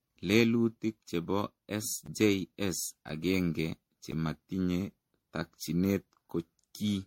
Lelutik chepo SJS agenge chematinye takchinet ko kii